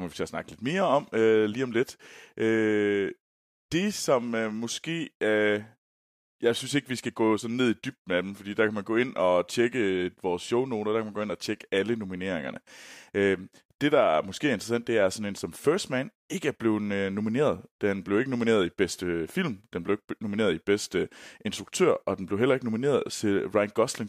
vi til at snakke lidt mere om uh, lige om lidt. Uh, det, som uh, måske Uh, jeg synes ikke, vi skal gå sådan ned i dybden med dem, fordi der kan man gå ind og tjekke vores shownoter, der kan man gå ind og tjekke alle nomineringerne. Øh, det, der er måske er interessant, det er sådan en som First Man ikke er blevet øh, nomineret. Den blev ikke nomineret i bedste film, den blev ikke nomineret i bedste øh, instruktør, og den blev heller ikke nomineret, så Ryan Gosling